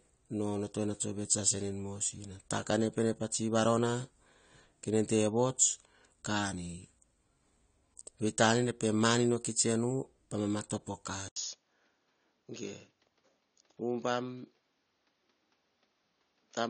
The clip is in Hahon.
vo ovoto ena tso vets